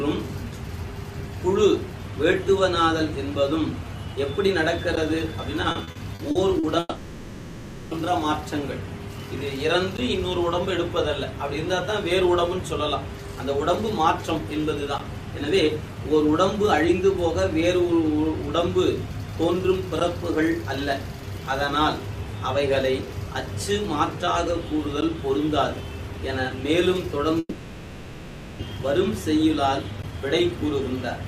ஒன்றும் புழு வேட்டுவனாதல் என்பதும் எப்படி நடக்கிறது அப்படின்னா ஓர் மாற்றங்கள் இது இறந்து இன்னொரு உடம்பு எடுப்பதல்ல அப்படி இருந்தால் தான் வேறு உடம்புன்னு சொல்லலாம் அந்த உடம்பு மாற்றம் என்பது தான் எனவே ஒரு உடம்பு அழிந்து போக வேறு ஒரு உடம்பு தோன்றும் பிறப்புகள் அல்ல அதனால் அவைகளை அச்சு மாற்றாக கூறுதல் பொருந்தாது என மேலும் தொடர்ந்து வரும் செய்யுளால் விடை கூறுகின்றார்